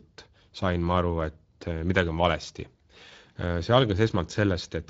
sain ma aru, et äh, midagi on valesti äh,. see algas esmalt sellest, et